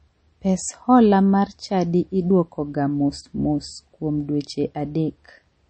Pes hola mar chadi idwokoga mos mos kuom dweche adek.